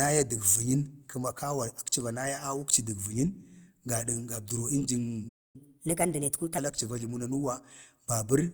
naya dək vənyən kəma kawa, akci va nanaya awunəkci dək vənyən gada gabdəroo injin nikan da netku tala akci va jləmu nanuuwa. babər